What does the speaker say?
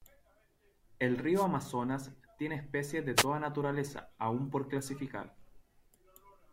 El río Amazonas, tiene especies de toda naturaleza aún por clasificar.